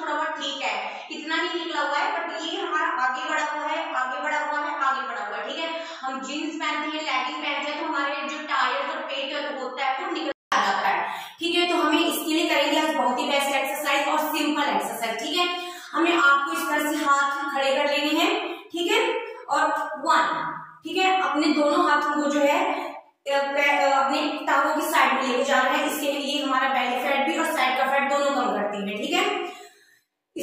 थोड़ा बहुत ठीक है इतना नहीं निकला हुआ है बट ये हमारा आगे बढ़ा हुआ है आगे बढ़ा हुआ है आगे बढ़ा हुआ है ठीक है हम जीन्स पहनते हैं